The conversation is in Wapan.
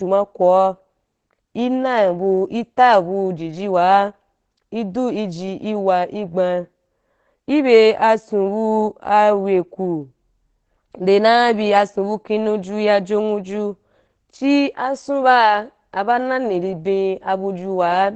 ma koa i nabu, i labu ji ji wa i du, i ji, i wa i gban i be ason bu a weku nde na bi ason bu kenuju ya jonwoju chi ason ba a ba nani wa ba nani ki ben abuju wa